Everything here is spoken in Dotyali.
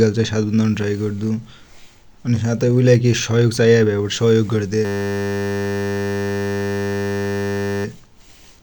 चाही साथी बनुन ट्राइ गद्दु, अनि साथै उइलाइ केहि सहयोग चाहिया भ्याबटि सहयोग गर्द्या,